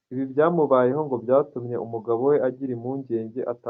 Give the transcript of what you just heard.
Ibi byamubayeho ngo byatumye umugabo we agira impungenge